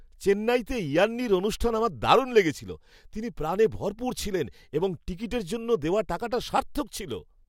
চেন্নাইতে ইয়ান্নির অনুষ্ঠান আমার দারুণ লেগেছিল। তিনি প্রাণে ভরপুর ছিলেন এবং টিকিটের জন্য দেওয়া টাকাটা সার্থক ছিল।